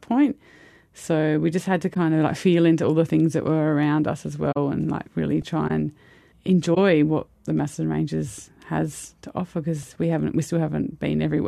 point. So we just had to kind of like feel into all the things that were around us as well and like really try and enjoy what the Macedon Ranges has to offer because we haven't we still haven't been everywhere